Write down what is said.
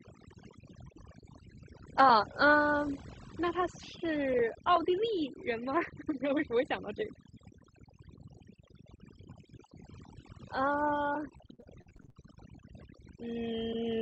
啊，嗯，那他是奥地利人吗？不知道为什么会想到这个。啊，嗯，